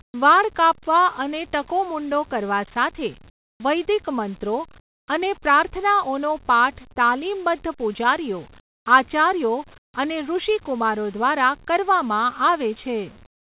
વાળ કાપવા અને ટકો મૂંડો કરવા સાથે, વૈદિક મંત્રો અને પ્રાર્થનાઓનો પાઠ તાલીમબદ્ધ પૂજારીઓ, આચાર્યો અને ઋષિકુમારો દ્વારા કરવામાં આવે છે.